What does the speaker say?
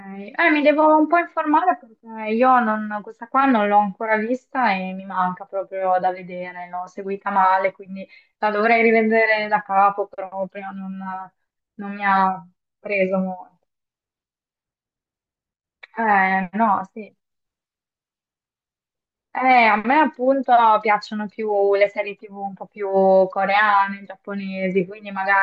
eh, mi devo un po' informare perché io non- questa qua non l'ho ancora vista e mi manca proprio da vedere, l'ho seguita male, quindi la dovrei rivedere da capo, però proprio non, non mi ha preso molto. Eh, no, sì, Eh, a me appunto piacciono più le serie TV un po' più coreane, giapponesi, quindi magari